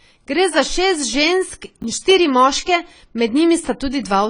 Gre za šest žensk in štiri moške, med njimi sta tudi dva